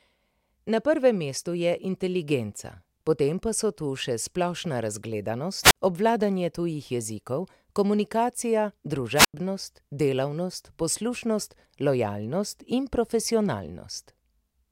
Na prvem mestu je inteligenca, potem pa so tu še splošna razgledanost, obvladovanje tujih jezikov, komunikacija, družabnost, delavnost, poslušnost, lojalnost in profesionalnost.